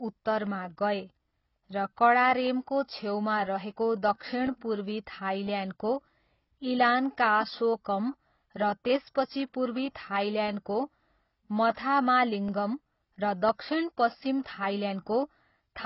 उत्तरमा गए र कडारेमको छेउमा रहेको दक्षिणपूर्वी थाइल्यान्डको इलान्कासोकम र त्यसपछि पूर्वी थाइल्यान्डको मथामालिङ्गम र दक्षिणपश्चिम थाइल्यान्डको